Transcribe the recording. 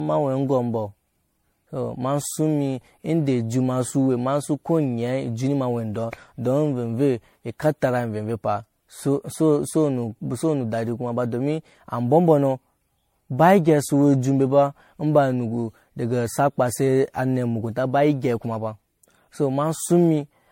aŋgm mbo so ema suŋ mi ende ejut ma si we ema suŋ ko onyɛɛ ejut eni ma ewe ndɔɔ don amve vei ekatara amve vei fa so we nu dadu kuma domin ambɔ mbɔnɔ ba egei se we ejut mbe ba emba dege asakpa se nee emugunta ba egei kuma so ema suŋ emi.